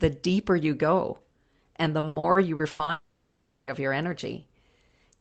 the deeper you go and the more you refine of your energy.